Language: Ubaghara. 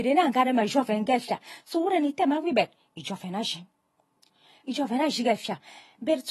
ren ke arem ashi oven ke efi sughuren ite mma awo ikped be oven ashi ije oven ashi ke efia but